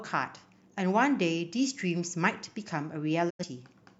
hard and one day these dreams might become a reality